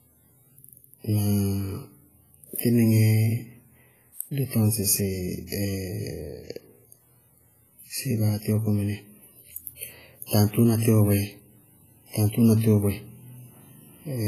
tínɩŋɛ, dí tɔŋ sɩsɩ séé baá yá tíwɔ kʋ mɩní? Taŋtóóna tíwɔ wɛ, taŋtóóna tíwɔ wɛ,